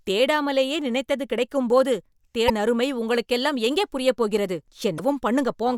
தேடாமலேயே நினைத்தது கிடைக்கும்போது, தேடலின் அருமை உங்களுக்கெல்லாம் எங்கே புரியப் போகிறது? என்னவும் பண்ணுங்க போங்க